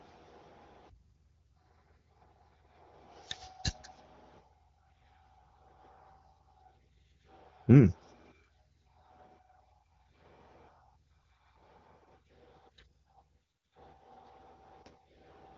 Hmm,